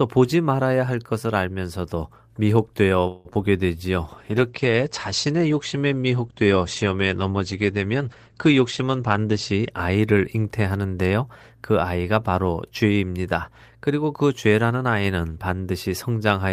또 보지 말아야 할 것을 알면서도 미혹되어 보게 되지요. 이렇게 자신의 욕심에 미혹되어 시험에 넘어지게 되면 그 욕심은 반드시 아이를 잉태하는데요. 그 아이가 바로 죄입니다. 그리고 그 죄라는 아이는 반드시 성장하여